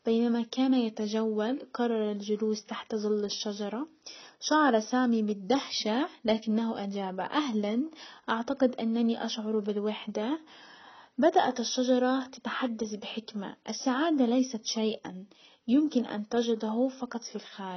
بينما كان يتجول قرر الجلوس تحت ظل الشجرة. شعر سامي بالدهشة، لكنه اجاب اهلا اعتقد انني اشعر بالوحدة. بدأت الشجرة تتحدث بحكمة، السعادة ليس ليست شيئا يمكن ان تجده فقط في الخارج.